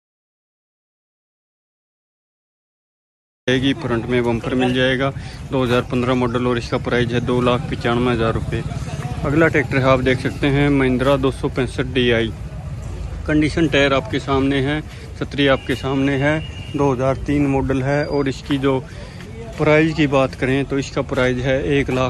और जाएगी फ्रंट में बम्पर मिल जाएगा 2015 मॉडल और इसका प्राइस है दो लाख पचानवे हज़ार रुपये अगला ट्रैक्टर है आप देख सकते हैं महिंद्रा दो सौ पैंसठ डी आई कंडीशन टायर आपके सामने है छतरी आपके सामने है 2003 मॉडल है और इसकी जो प्राइस की बात करें तो इसका प्राइस है एक लाख